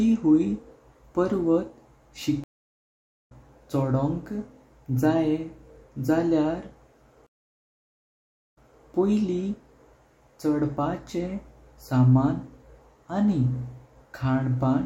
हुई पर्वत शिखर चड़ोवच जावें जाल्यार पोइली चड़पाचे समान। आनी खां पाण